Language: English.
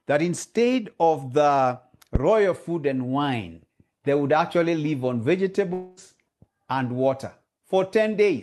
that instead of the royal food and wine, they would actually live on vegetables and water for 10 days.